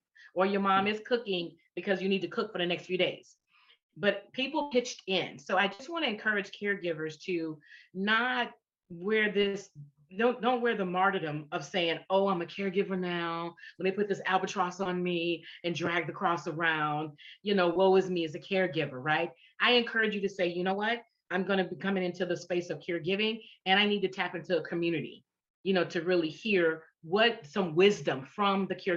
Or your mom mm-hmm. is cooking because you need to cook for the next few days. But people pitched in. So I just want to encourage caregivers to not wear this don't don't wear the martyrdom of saying, "Oh, I'm a caregiver now. Let me put this albatross on me and drag the cross around." You know, woe is me as a caregiver, right? I encourage you to say, "You know what? I'm going to be coming into the space of caregiving, and I need to tap into a community, you know, to really hear what some wisdom from the